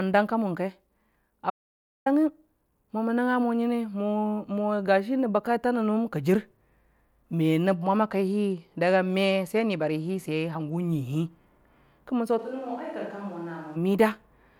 andan ka mʊngdə a mandangnga mo o man nanga mo nganə nabba kai ka jir mə nab mwam a kai hi daga mə sai nibariyangʊ na hangʊngʊihi kaman sotana mo ai kamkam mo na mo mida